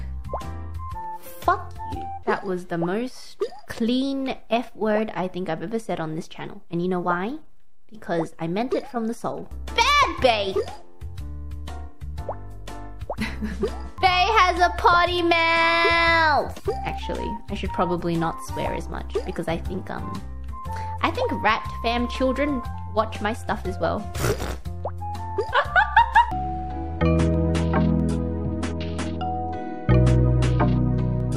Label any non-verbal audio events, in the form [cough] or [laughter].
Fuck you. That was the most clean F word I think I've ever said on this channel. And you know why? Because I meant it from the soul. Bad Bae! [laughs] Bae has a potty mouth! actually. I should probably not swear as much because I think um I think rat fam children watch my stuff as well.